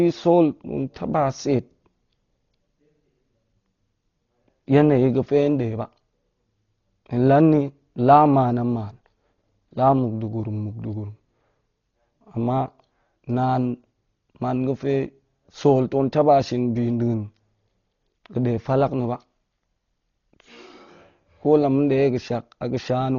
sol nta ba se'et yenda ga̱fe nɗe ɓa, hen la nni, la'a nman a mman, la ammuk da̱ gurum a muk da̱ gurum. Amma naan man ga̱fe sol tong taba shin bi ga̱ ga̱fe nde falak na̱ ba ko la munde ga̱shak a ga̱sha